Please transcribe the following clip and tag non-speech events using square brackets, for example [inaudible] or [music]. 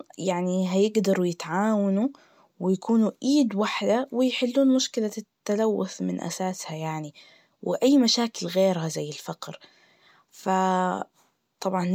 يعني هيقدروا يتعاونوا, ويكونوا إيد واحدة ويحلون مشكلة التلوث من أساسها يعني, وأي مشاكل غيرها زي الفقر, ف [hesitation] طبعاً